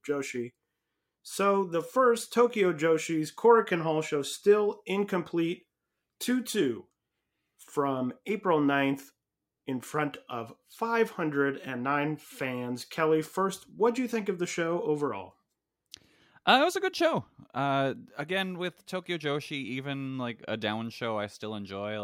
Joshi. So the first Tokyo Joshi's Korakuen Hall show still incomplete 2 2 from April 9th in front of 509 fans. Kelly, first, what do you think of the show overall? Uh, it was a good show. Uh, again, with Tokyo Joshi, even like a down show, I still enjoy.